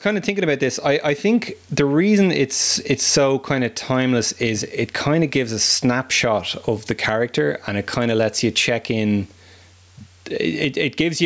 kind of thinking about this. I, I think the reason it's it's so kind of timeless is it kind of gives a snapshot of the character, and it kind of lets you check in. It, it gives you